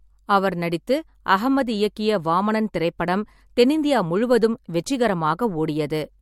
அவர் நடித்து அகமது இயக்கிய வாமனன் திரைப்படம் தென்னிந்தியா முழுவதும் வெற்றிகரமாக ஓடியது.